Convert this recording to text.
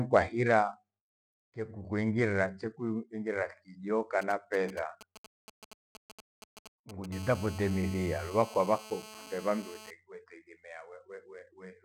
hira kyeku kwehingira cheku- ui- ingira kijo kana petha. Unguji tafute mithiya lua kwavako handu wevamtu wataigwe teigemea we- we-